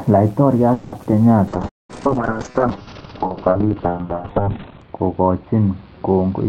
Laitoriat Kenyatta koporostoi kokakitangazan kokoikochi komgoi.